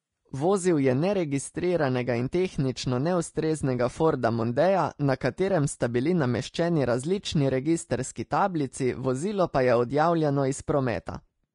Vozil je neregistriranega in tehnično neustreznega forda mondea, na katerem sta bili nameščeni različni registrski tablici, vozilo pa je odjavljeno iz prometa.